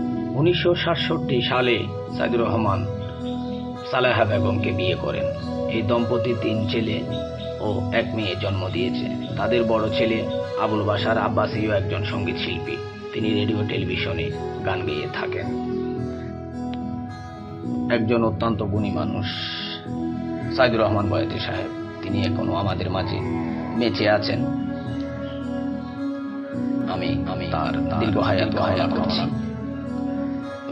উনিশশো সালে সাইদুর রহমান সালেহা বেগমকে বিয়ে করেন এই দম্পতি তিন ছেলে ও এক মেয়ে জন্ম দিয়েছে তাদের বড় ছেলে আবুল বাসার আব্বাসীও একজন সঙ্গীত শিল্পী তিনি রেডিও টেলিভিশনে গান গেয়ে থাকেন একজন অত্যন্ত গুণী মানুষ সাইদুর রহমান বয়াতি সাহেব তিনি এখনো আমাদের মাঝে বেঁচে আছেন আমি তার দীর্ঘ হায়াত কামনা করছি